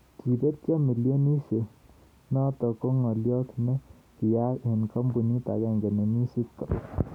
Kebeet millionisyek noto ko ngalyo ne kiyaak eng kambunit agenge nemii Seattle